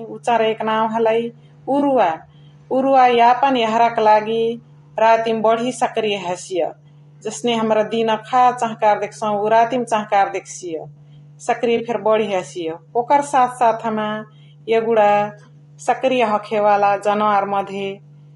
उव चेरैया का नाउ हलाई उरुवा । उरुवा यापन यघरा क लागि रातिमा बडही सकरैया हसिय । जसने हमरा दिना खा छहकार देख्सहु उव रातिमा छहकार देख्सिय सकरैया फेरी बडही हसिय । ओकर साथ साथ मा यगुडा सकरैया हाखे वाला जनावोर मधे